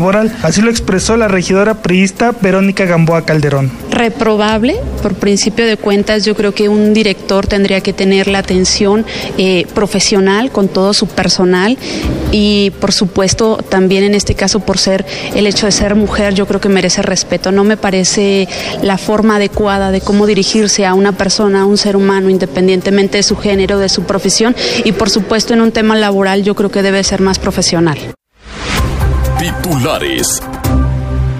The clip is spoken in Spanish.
laboral. Así lo expresó la regidora priista Verónica Gamboa Calderón reprobable. Por principio de cuentas, yo creo que un director tendría que tener la atención eh, profesional con todo su personal y, por supuesto, también en este caso, por ser el hecho de ser mujer, yo creo que merece respeto. No me parece la forma adecuada de cómo dirigirse a una persona, a un ser humano, independientemente de su género, de su profesión y, por supuesto, en un tema laboral, yo creo que debe ser más profesional. Titulares